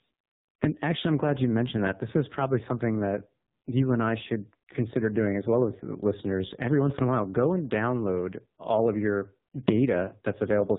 And actually, I'm glad you mentioned that. This is probably something that you and I should consider doing, as well as the listeners. Every once in a while, go and download all of your data that's available,